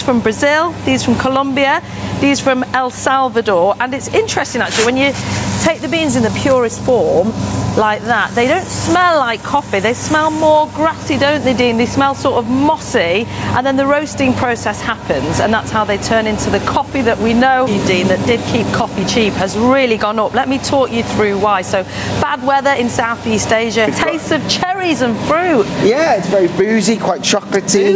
from Brazil, these from Colombia, these from El Salvador. And it's interesting actually, when you take the beans in the purest form, like that. They don't smell like coffee. They smell more grassy, don't they, Dean? They smell sort of mossy, and then the roasting process happens, and that's how they turn into the coffee that we know. Dean, that did keep coffee cheap, has really gone up. Let me talk you through why. So, bad weather in Southeast Asia, tastes of cherries and fruit. Yeah, it's very boozy, quite chocolatey.